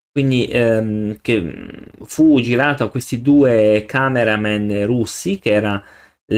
quindi ehm, che mm, fu girato a questi due cameraman russi che era